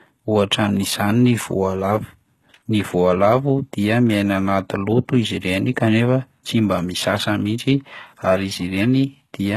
ohatra amin'izany ny voalavo, ny voalavo dia miaina anaty loto izy ireny kanefa tsy mba misasa mihitsy ary izy ireny dia